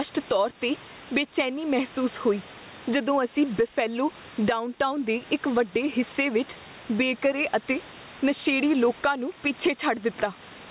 ਤੌਰ 'ਤੇ ਬੇਚੈਨੀ ਮਹਿਸੂਸ ਹੋਈ ਜਦੋਂ ਅਸੀਂ ਬਫੇਲਵੋ ਡਾਊਨਟਾਊਨ ਦੇ ਇੱਕ ਵੱਡੇ ਹਿੱਸੇ ਵਿੱਚ ਬੇਘਰੇ ਅਤੇ ਨਸ਼ੇੜੀ ਲੋਕਾਂ ਨੂੰ ਪਿੱਛੇ ਛੱਡ ਦਿੱਤਾ।